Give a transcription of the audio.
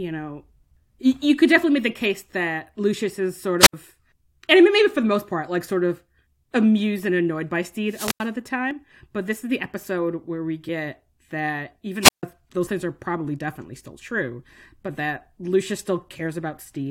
you know, you could definitely make the case that Lucius is sort of, and maybe for the most part, like sort of amused and annoyed by Stede of the time. But this is the episode where we get that even that those things are probably definitely still true, but that Lucius still cares about Stede